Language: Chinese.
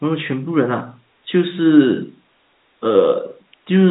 然后全部人啊就是呃就是